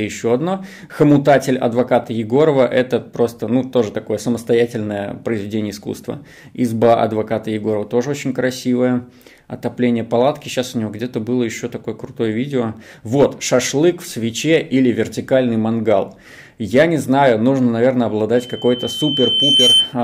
еще одно. Хомутатель адвоката Егорова – это просто, ну, тоже такое самостоятельное произведение искусства. Изба адвоката Егорова тоже очень красивая. Отопление палатки. Сейчас у него где-то было еще такое крутое видео. Вот, шашлык в свече или вертикальный мангал. Я не знаю, нужно, наверное, обладать какой-то супер-пупер